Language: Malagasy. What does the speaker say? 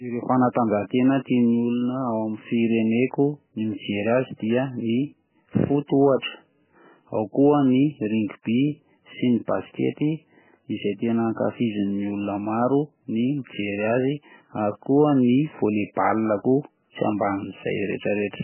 Ireo fanatanjahantena tian'olona ao amin'ny fireneko ny mijery azy dia ny foot ohatra, ao koa ny rugby sy ny basket izay tena ankafizin'ny olona maro ny mijery azy ary koa ny volley ball koa tsy amban'izay retraretra